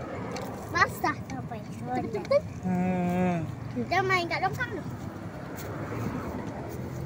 Basah tak apa. Hmm. Kita main kat longkang tu.